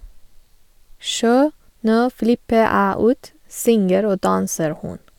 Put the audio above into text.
- Sjå, no flippe æ ut, synger og danser hun.